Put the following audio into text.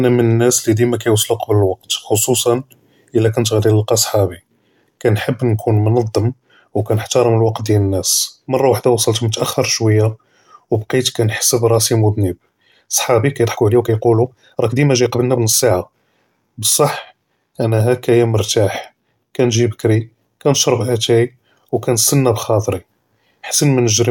אָנָא מִן נָאס לִי דִימַא קְיוֹסְלוֹ קְבַּל הַוְקְת חְחוּṣְṣַא אִלָא כּוֹנְת עַדִי נִלְקַא Ṣְחָבִּי כַּנְחַב נְכוּן מְנוּצָם וְכַנְחְתֶרֶם הַוְקְת דְיָאל נָאס מַרָה וְחִדָה וְصָלַת מְתְאַחֵר שְוַיָּה וּבְקִית כַּנְחֵס בְרַאסִי מְזַנֵּב Ṣְחָבִּי קִידְחְקוּ עַלַיַא וּקִידְקוּ רַאק דִימַא גַאי קְבַּלְנָא בְּנְצ סַעַה בְּصَّח אָנָא הֲכַיָא מְרְתַاح כַּנְגִ'י בְּקְרִי כַּנְשְרַב אַטַאי וְכַנְסְנַא בְּחַאטְרִי אֻحְסַן מִן נַגְרִי